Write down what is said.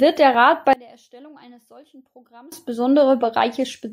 Wird der Rat bei der Erstellung eines solchen Programms besondere Bereiche speziell